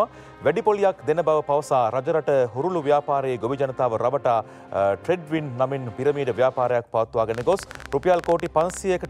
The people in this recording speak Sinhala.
වැඩි පොලියක් දෙන බව පවසා රජරට හුරුළු ව්‍යාපාරයේ ගොවි ජනතාව රවටා ට්‍රෙඩ්වින් නමින් පිරමීඩ ව්‍යාපාරයක් පවත්වාගෙන ගොස් රුපියල් කෝටි පන්සියකට